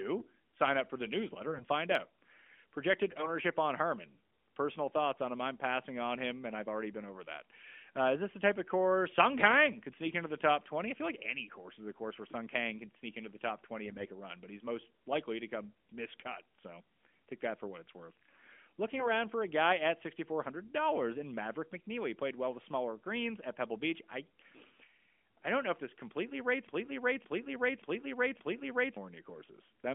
to sign up for the newsletter and find out. Projected ownership on Herman personal thoughts on him. I'm passing on him, and I've already been over that. Uh, is this the type of course Sung Kang could sneak into the top 20? I feel like any course is a course where Sung Kang can sneak into the top 20 and make a run, but he's most likely to come miscut. So take that for what it's worth. Looking around for a guy at $6,400 in Maverick McNealy. Played well with smaller greens at Pebble Beach. I I don't know if this completely rates California courses. That